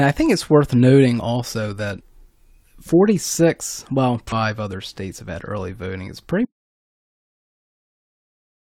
I think it's worth noting also that 46, well, 45 other states have had early voting. It's pretty